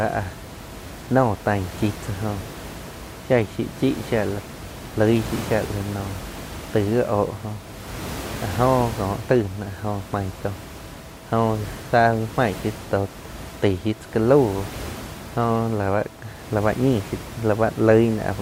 báh áh nóh taig chii tzá jo shaig shiu chí, shia la loig shiuh shia la noh tai gi oh jóh áh jo kóh laih nóh jóh maig tóh joh tzá li maig shiu tzá tóh tai shiu tzá ka lauh jo la báh ñin shiu tzaig la bá loig náh áh